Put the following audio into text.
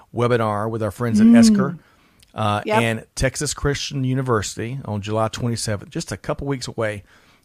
webinar with our friends at mm. Esker uh, yep. and Texas Christian University on July 27th, just a couple weeks away,